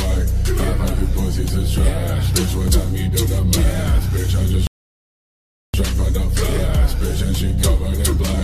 whack. Half of you pussies is trash. Bitch, what up? You do the math. Bitch, I just drank enough flask. Bitch, and she covered in